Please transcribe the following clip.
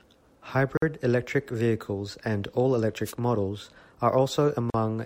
Hybrid electric vehicles and all-electric models are also among